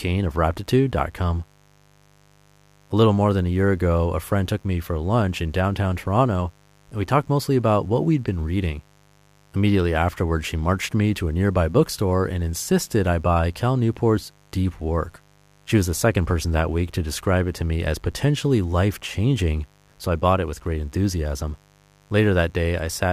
Cain of Raptitude.com. A little more than a year ago, a friend took me for lunch in downtown Toronto, and we talked mostly about what we'd been reading. Immediately afterward, she marched me to a nearby bookstore and insisted I buy Cal Newport's Deep Work. She was the second person that week to describe it to me as potentially life changing, so I bought it with great enthusiasm. Later that day, I sat